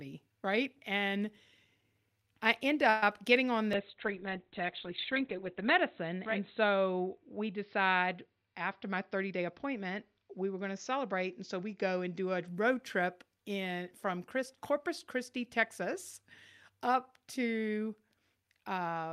right? And I end up getting on this treatment to actually shrink it with the medicine. Right. And so we decide after my 30 day appointment, we were going to celebrate. And so we go and do a road trip in from Corpus Christi, Texas, up to uh,